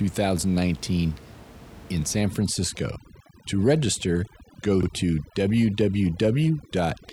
2019 in San Francisco. To register, go to